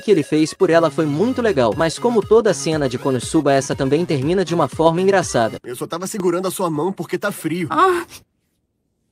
que ele fez por ela foi muito legal. Mas como toda cena de Konosuba, essa também termina de uma forma engraçada. Eu só tava segurando a sua mão porque tá frio. Ah...